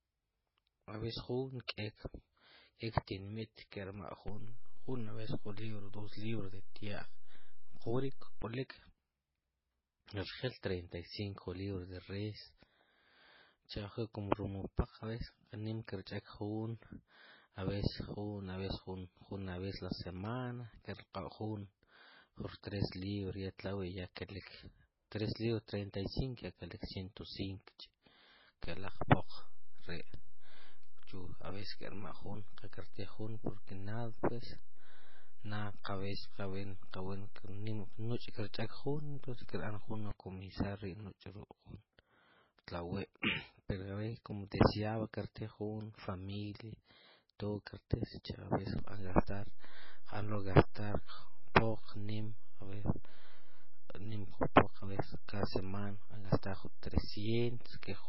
Aves jun ke'k ptinmit kerma' jun aves jun aves dos libra de ty'aj jwi k'olik rjil treinta y cinko libra de res cha ajwi komo rum wu poq aves qa nim kerch'ek jun aves jun aves jun la semana ke rlq'o jun ju rtres libra tlawi ya kelik tres lindra treinta y cink ya kelak ciento cink chi kelaq poq ri chu aves kerma' jun qa kertij jun porque nad pues nad aves qawen qawen nuch kerch'ejun kerb'an jun ekomisar jun tlawi pero aves desiab kertij jun familia tod kertij jun secha por es qb'an gastar qb'an lo gastar poq nim aves nim jun poq la seman qb'an lo gastar ju tresient ke'jun